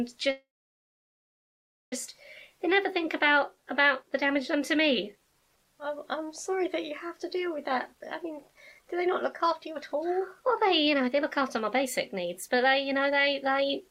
just they never think about about the damage done to me. I'm I'm sorry that you have to deal with that. I mean, do they not look after you at all? Well, they, you know, they look after my basic needs, but they, you know, they, they,